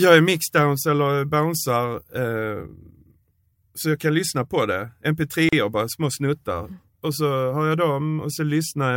gör jag mixdowns eller bouncear eh, så jag kan lyssna på det. MP3 och bara små snuttar. Mm. Och så har jag dem och så lyssnar